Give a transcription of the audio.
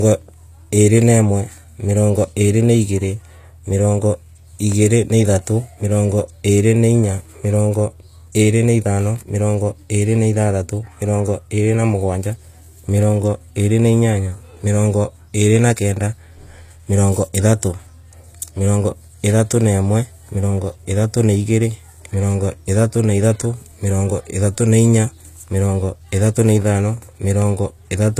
iri na imwe, mirongo iri na igiri, mirongo iri na ithatu. Mirongo iri na inya, mirongo iri na ithano, mirongo iri na ithathatu, mirongo iri na mugwanja, mirongo iri na inyanya, mirongo iri na kenda, mirongo ithatu. Mirongo ithatu na imwe, mirongo ithatu na igiri, mirongo ithatu na ithatu, mirongo ithatu na ithano, mirongo ithatu